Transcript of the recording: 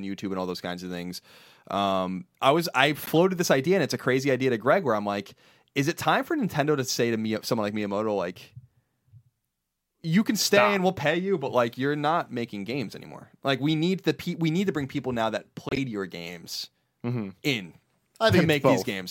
and YouTube and all those kinds of things. Um, I was I floated this idea, and it's a crazy idea to Greg, where I'm like, is it time for Nintendo to say to me someone like Miyamoto like? you can stay Stop. and we'll pay you, but like you're not making games anymore. Like we need the pe- we need to bring people now that played your games mm-hmm. in I think to make both. these games.